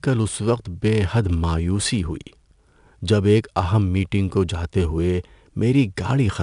کل اس وقت بے حد مایوسی ہوئی جب ایک اہم میٹنگ کو جاتے ہوئے میری گاڑی